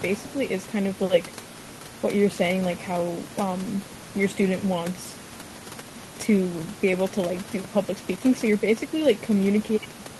basically is kind of like what you're saying, like how um your student wants to be able to like do public speaking. So you're basically like communicating